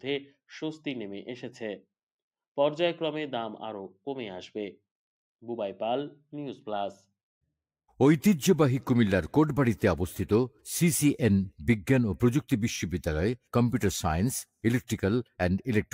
স্বস্তি নেমে এসেছে পর্যায়ক্রমে দাম আরও কমে আসবে বুবাই পাল নিউজ প্লাস ঐতিহ্যবাহী কুমিল্লার কোটবাড়িতে অবস্থিত সিসিএন বিজ্ঞান ও প্রযুক্তি বিশ্ববিদ্যালয়ে কম্পিউটার সায়েন্স ইলেকট্রিক্যাল অ্যান্ড